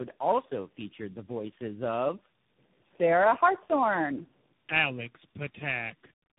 also featured the voices of Sarah Hartshorne, Alex Ptak,